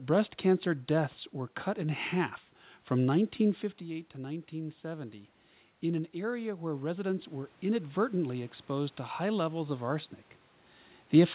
breast cancer deaths were cut in half from 1958 to 1970 in an area where residents were inadvertently exposed to high levels of arsenic. The